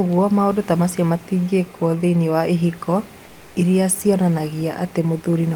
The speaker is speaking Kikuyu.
ũguo, maũndũ ta macio matingĩkwo thĩinĩ wa ihiko iria cionanagia atĩ mũthuri na